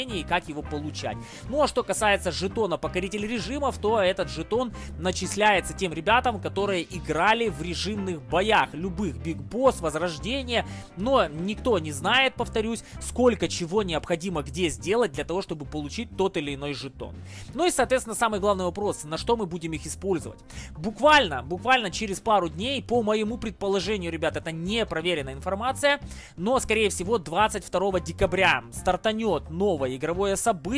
и как его получать. Ну а что касается жетона «Покоритель режимов», то этот жетон начисляется тем ребятам, которые играли в режимных боях слоях любых Биг Босс, Возрождение, но никто не знает, повторюсь, сколько чего необходимо где сделать для того, чтобы получить тот или иной жетон. Ну и, соответственно, самый главный вопрос, на что мы будем их использовать? Буквально, буквально через пару дней, по моему предположению, ребят, это не проверенная информация, но, скорее всего, 22 декабря стартанет новое игровое событие,